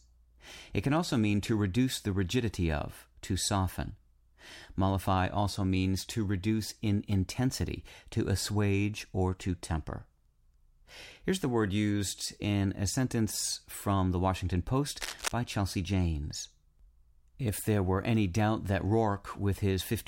It can also mean to reduce the rigidity of, to soften. Mollify also means to reduce in intensity, to assuage or to temper. Here's the word used in a sentence from the Washington Post by Chelsea Janes if there were any doubt that Roark, with his 15